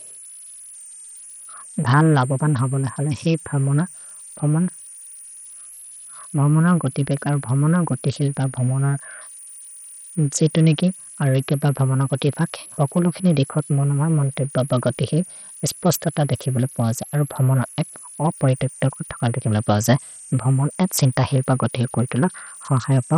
धल् लबबन् ह बोले हल हेइ भमन, भमन्, भमनर् गोति बेक्, अर् भमनर् गोति हिल् ब भमनर्, जे तो ने कि? अर् एके ब भमनर् गोति पक्? अकुलु खेनि दीखोत् मोनमर् मन्तेप् ब ब गोति हि, इस् पोस्तत देखि बोले भज, अर् भमनर् एक्, ओ परितक् तको थकल् देखि बोले भज, भमन् एक् चिन्त हिल् प गोति कोइ तो ल, ह खय प